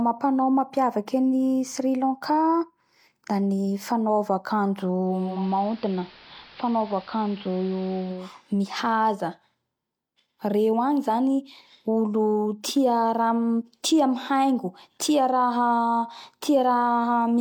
amam-panao mapiavaky an Sri lanka da ny fanaova akanjo maontina fanaova akanjo maontina, fanaova akanjo mihaja. Reo agny zany olo tia raha tia raha mihaingo tia raha tia raha